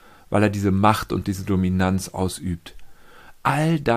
weil er diese Macht und diese Dominanz ausübt. All das